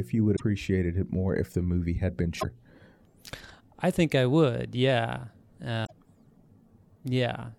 if you would appreciated it more if the movie had been I think I would. Yeah. Um, yeah,